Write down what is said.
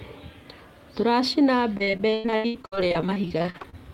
Tũracina mbembe na riko rĩa mahiga.